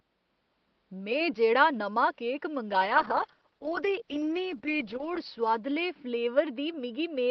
में जेह्ड़ा नमां केक मंगाया हा, ओह्दे इन्ने बेजोड़ सोआदले फ्लेवर दी मिगी मेद